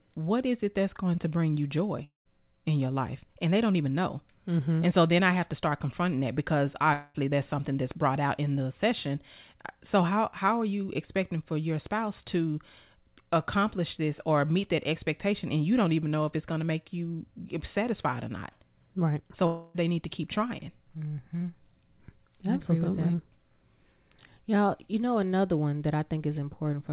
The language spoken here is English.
what is it that's going to bring you joy in your life? And they don't even know. Mm-hmm. And so then I have to start confronting that because obviously that's something that's brought out in the session. So how how are you expecting for your spouse to accomplish this or meet that expectation and you don't even know if it's going to make you satisfied or not? Right. So they need to keep trying? Mm-hmm. Absolutely. Absolutely. Y'all, you know, another one that I think is important for